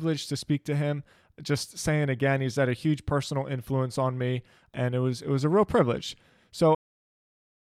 to speak to him. Just saying again, he's had a huge personal influence on me, and it was it was a real privilege. So,